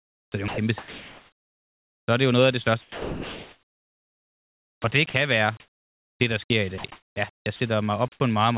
så er det jo en kæmpe sensation. Så er det jo noget af det største, der nogensinde er sket. Og det kan være det, der sker i dag. Ja, jeg sætter mig op på en meget,